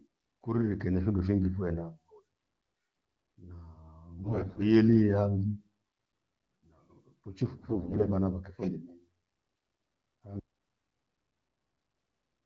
kururekenefindo fingi fuena mghoi naa mbuya phuirie hangi, na kwichii fu- fughire vana vakephina mengi hangi